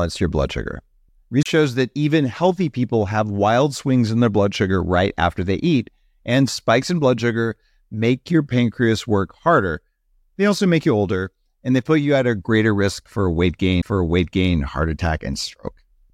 your blood sugar. Research shows that even healthy people have wild swings in their blood sugar right after they eat, and spikes in blood sugar make your pancreas work harder. They also make you older, and they put you at a greater risk for weight gain, heart attack, and stroke.